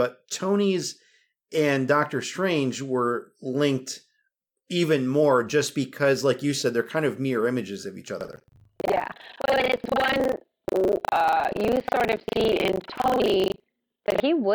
but Tony's and Doctor Strange were linked even more just because, like you said, they're kind of mirror images of each other. Yeah. Well, and it's one uh, you sort of see in Tony that he would